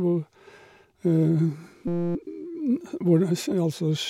hvor hvor det s altså